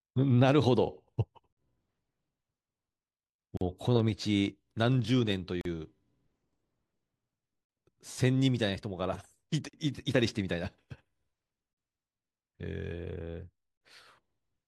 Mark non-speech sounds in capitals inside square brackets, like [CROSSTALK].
る、[LAUGHS] なるほど。もうこの道何十年という仙人みたいな人もから [LAUGHS] い、い、いたりしてみたいな。え